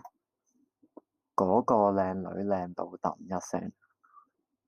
嗰個靚女靚到揼一聲